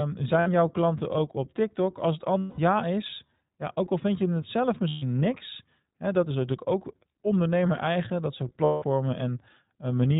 zijn jouw klanten ook op TikTok? Als het antwoord ja is, ja, ook al vind je het zelf misschien niks, hè, dat is natuurlijk ook ondernemer eigen, dat ze platformen en eh, manieren